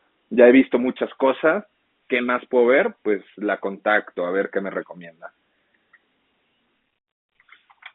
ya he visto muchas cosas, ¿qué más puedo ver? Pues la contacto, a ver qué me recomienda.